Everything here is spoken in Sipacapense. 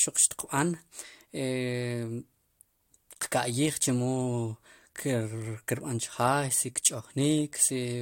xtiq b'an xtiq ka'yij wu kirb'an chjaay si kch'ojnik si